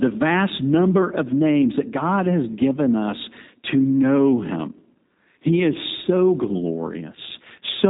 the vast number of names that God has given us to know Him. He is so glorious, so